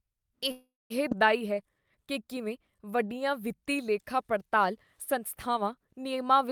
ਇਹ ਦੁਖਦਾਈ ਹੈ ਕੀ ਕਿਵੇਂ ਵੱਡੀਆਂ ਵਿੱਤੀ ਲੇਖਾਪੜਤਾਲ ਸੰਸਥਾਵਾਂ ਨਿਯਮਾਂ